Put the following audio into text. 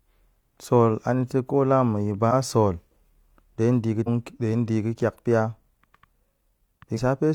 sol anita̱ ko la bi ma̱ yi ba, ama sol ɗe di yi ga̱ tong ɗe di yi ga̱ tiak pya, bi ga̱ pa̱